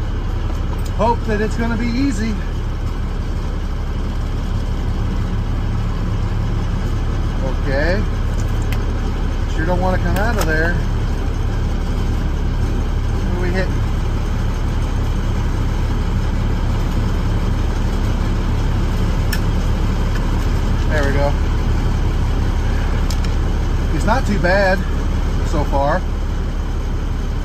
hope that it's going to be easy. Okay. Sure don't want to come out of there. are we hitting? There we go. It's not too bad so far.